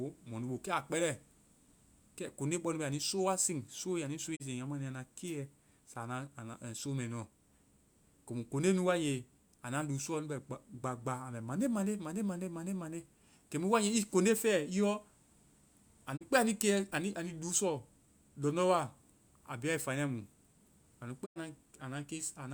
bo, mɔnu bo. Kɛ a kpɛlɛ! Kɛ koŋnde bɔ nu, anui sɔ wa seŋ. Sooe! Anui soo wa seŋ anui keiyɛ sa anua soo mɛ nuɔ. Komu koŋnde nu wae nge, anua luu sɔ bɛ gba, gba. Mande, mande, mande, mande, mande. Kɛmu wae i koŋnde fɛ i yɔ anu kpɛɛ anui luusɔ lɔŋdɔ wa, a bi wae fania mu. Anu kpɛɛ anua kei-anua